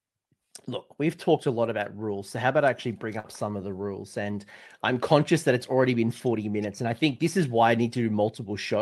look, we've talked a lot about rules. So, how about I actually bring up some of the rules? And I'm conscious that it's already been 40 minutes. And I think this is why I need to do multiple shows